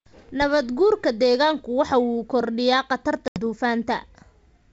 Nabaad-guurka deegaanku waxa uu kordhiyaa khatarta duufaanta.